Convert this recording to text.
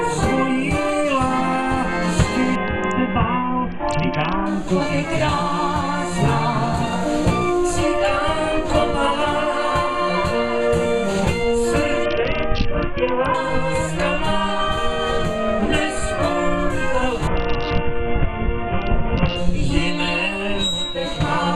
svojí lásky se bál, cikánko i král.